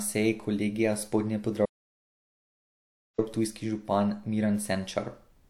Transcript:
seji kolegija spodnje podravskih ptujski župan Miran Senčar.